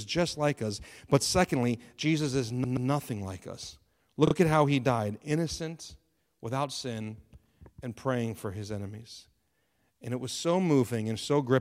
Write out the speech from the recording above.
just like us. But secondly, Jesus is nothing like us. Look at how he died innocent without sin and praying for his enemies. And it was so moving and so